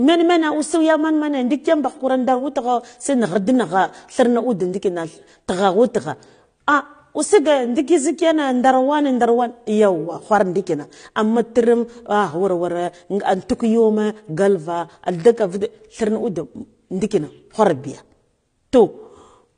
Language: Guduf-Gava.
men mene usuk yi mene mene jikhen diken bagh kure dar witgha sai nagharti nagha thirne ude ndirina tigha witghr ah usuge ndik zhikinna dar wane dar wane yauwa ghwara ndikina amma tiril ah ware ware un tuk yuwe galva adaka vuga thire ude ndikina ghwar biya toh